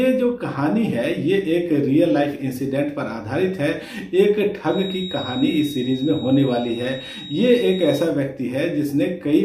ये जो कहानी है ये एक रियल लाइफ इंसिडेंट पर आधारित है एक ठग की कहानी इस सीरीज में होने वाली है ये एक ऐसा व्यक्ति है जिसने कई